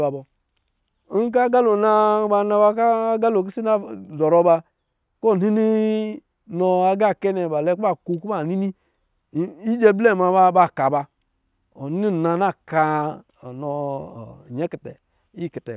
ba bɔ, nkɔ̄ agao na, ba na ba kɔ̄ agalo pisɛ ina zɔrɔ ba kɔ̄ ɔ nini nɔ agakɛ nnɛ ba lɛ kɔ̄ ba ku kɔ̄ ba nini yi jɛ blɛ ma ba ka ba wɔ nini na na ka nɔ ɔ yɛkɛtɛ